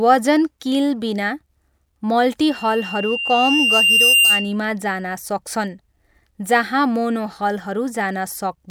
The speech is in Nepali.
वजन किल बिना, मल्टिहलहरू कम गहिरो पानीमा जान सक्छन् जहाँ मोनोहलहरू जान